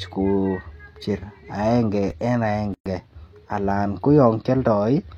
kokocher aenge en aenge alak ko yon kioldo